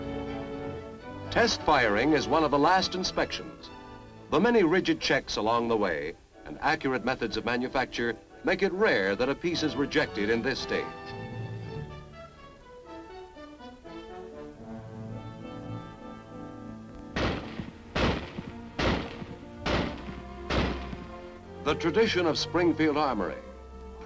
Test firing is one of the last inspections the many rigid checks along the way and accurate methods of manufacture make it rare that a piece is rejected in this stage. The tradition of Springfield Armory,